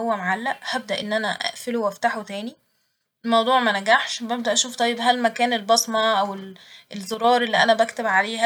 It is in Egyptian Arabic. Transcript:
هو معلق هبدأ إن أنا اقفله وأفتحه تاني ، الموضوع منجحش ببدأ أشوف طيب هل مكان البصمة أو ال- الزرار اللي أنا بكتب عليه